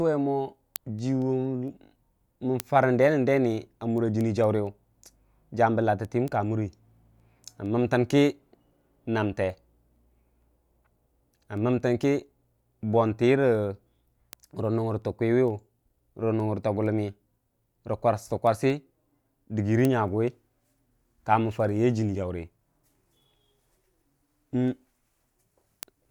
suwe mo jii mən farə ndenə ndoniyu nyambə lattətəyəm a mətən kə namte a mətən kən bontəyərə nungərtətə kwiwiyu rə nungər tə ta guləmmi nə kwarsətə-kwasə diggi rə nya guwu ka mən farə yai jiini jaurə